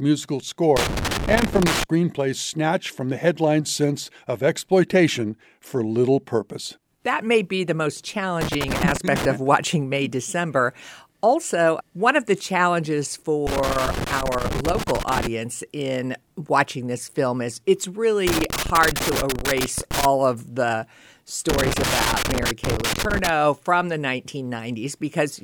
musical score, and from the screenplay snatched from the headline sense of exploitation for little purpose that may be the most challenging aspect of watching May December. Also, one of the challenges for our local audience in watching this film is it's really hard to erase all of the stories about Mary Kay Letourneau from the 1990s because,